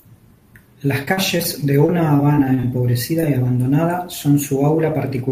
Las calles de una Habana empobrecida y abandonada son su aula particular.